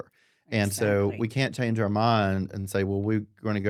And exactly. so we can't change our mind and say, well, we're going to go